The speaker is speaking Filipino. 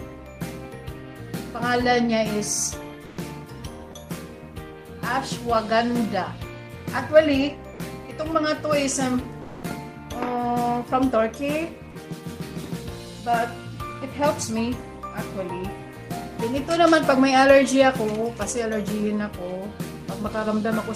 Pangalan niya is ashwagandha. Actually, itong mga to is um, uh, from Turkey. But it helps me, actually. Ganito naman pag may allergy ako, kasi allergyin ako, pag makaramdam ako